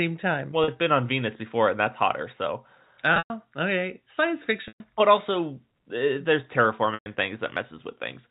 same time. Well, they've been on Venus before, and that's hotter. So, oh, okay, science fiction. But also, uh, there's terraforming and things that messes with things.